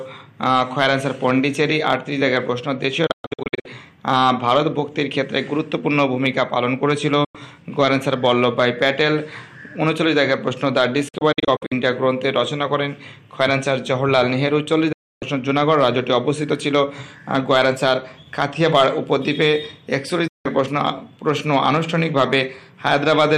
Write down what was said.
খয়ের পন্ডিচেরি আটত্রিশ দাগের প্রশ্ন দেশীয় রাজ্যগুলির ভারত ভক্তির ক্ষেত্রে গুরুত্বপূর্ণ ভূমিকা পালন করেছিল গোয়ার বল্লভভাই প্যাটেল উনচল্লিশ জায়গার প্রশ্ন দ্য ডিসকভারি অফ ইন্ডিয়া গ্রন্থে রচনা করেন খয়রানচার জওহরলাল নেহেরু চল্লিশ প্রশ্ন জুনাগড় রাজ্যটি অবস্থিত ছিল গয়রাচার কাথিয়াবাড় উপদ্বীপে একচল্লিশ জায়গার প্রশ্ন প্রশ্ন আনুষ্ঠানিকভাবে হায়দ্রাবাদের